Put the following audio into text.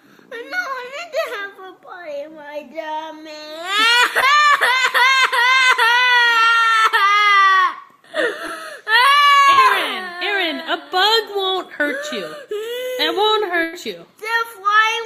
spider Aaron, Aaron, a bug won't hurt you. It won't hurt you. The